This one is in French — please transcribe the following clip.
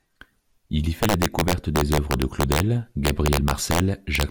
Il y fait la découverte des œuvres de Claudel, Gabriel Marcel, Jacques